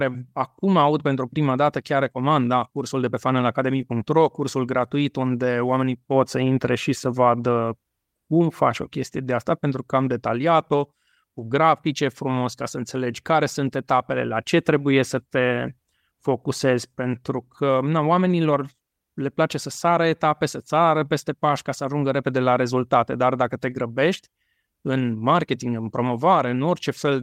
care acum aud pentru prima dată, chiar recomand da, cursul de pe funnelacademy.ro, cursul gratuit unde oamenii pot să intre și să vadă cum faci o chestie de asta, pentru că am detaliat-o cu grafice frumos ca să înțelegi care sunt etapele, la ce trebuie să te focusezi, pentru că na, oamenilor le place să sară etape, să sară peste pași ca să ajungă repede la rezultate, dar dacă te grăbești, în marketing, în promovare, în orice fel